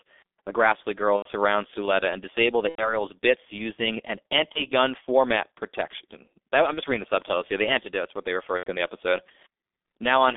The Grassley girls surround Suletta and disable the bits using an anti gun format protection that, I'm just reading the subtitles here. The antidotes, what they refer in the episode. Now on